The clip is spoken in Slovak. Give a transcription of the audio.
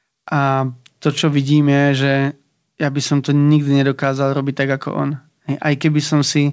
a to, čo vidím je, že ja by som to nikdy nedokázal robiť tak ako on. Aj keby som si